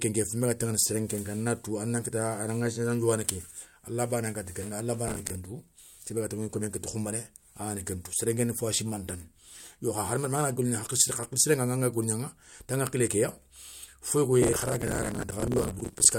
kenké founbé ga taŋana séré nkénké ana tou a nan katta a nan ŋasséna ndiouwana ké, alla bané yani kentou, séré ba gani ŋa kémé kita khounbané, ani kentou, séré nkéna fowa simana ta. Yo kha hadama remme angana golgna hakhilé siren ŋaŋa angana golgna ta anhakhilé kéya, fo yogo yéyi hara gana raŋa antakha ndiouwana bourou péska